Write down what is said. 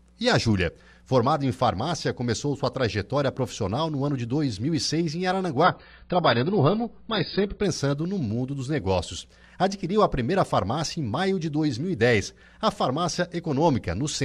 e a Júlia. Formado em farmácia, começou sua trajetória profissional no ano de 2006 em Arananguá, trabalhando no ramo, mas sempre pensando no mundo dos negócios. Adquiriu a primeira farmácia em maio de 2010, a Farmácia Econômica, no